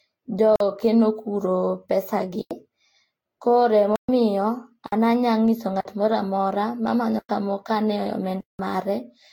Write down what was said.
jokeno kuro pesagi . Koro emomiyo an anya nyiso ng'at moro amora mamanyo kama okane omenda mare